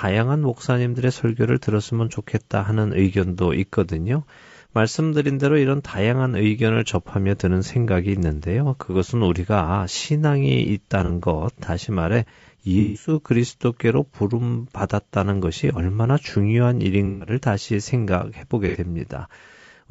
다양한 목사님들의 설교를 들었으면 좋겠다 하는 의견도 있거든요. 말씀드린 대로 이런 다양한 의견을 접하며 드는 생각이 있는데요. 그것은 우리가 신앙이 있다는 것, 다시 말해 예수 그리스도께로 부름 받았다는 것이 얼마나 중요한 일인가를 다시 생각해 보게 됩니다.